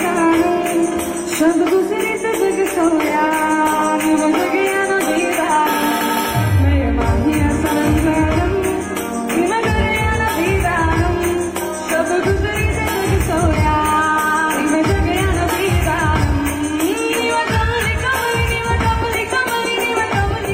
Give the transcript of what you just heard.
गुजरे सब